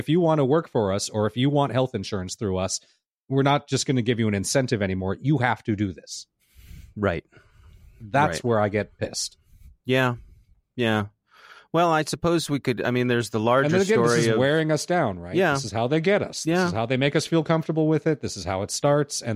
if you want to work for us or if you want health insurance through us, we're not just going to give you an incentive anymore. You have to do this. Right. That's right. where I get pissed. Yeah. Yeah. Well, I suppose we could. I mean, there's the larger and then again, story. This is of, wearing us down, right? Yeah. This is how they get us. Yeah. This is how they make us feel comfortable with it. This is how it starts, and